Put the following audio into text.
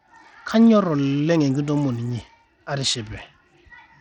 kanyor oleng ekitoomon inyi atishipe